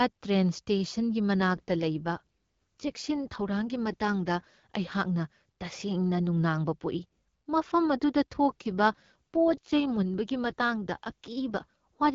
train ꯁ꯭ꯇꯦꯁꯟꯒꯤ ꯃꯅꯥꯛꯇ ꯂꯩꯕ ꯆꯦꯛꯁꯤꯟ ꯊꯧꯔꯥꯡꯒꯤ ꯃꯇꯥꯡꯗ ꯑꯩꯍꯥꯛꯅ ꯇꯁꯦꯡꯅ ꯅꯨꯡꯅꯥꯡꯕ ꯄꯣꯛꯏ, ꯃꯐꯝ ꯑꯗꯨꯗ ꯊꯣꯛꯈꯤꯕ ꯄꯣꯠ ꯆꯩ ꯃꯨꯟꯕꯒꯤ ꯃꯇꯥꯡꯗ ꯑꯀꯤꯕ ꯋꯥꯔꯤ